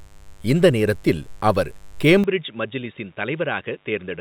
இந்த நேரத்தில், அவர் கேம்பிரிட்ஜ் மஜ்லிஸின் தலைவராக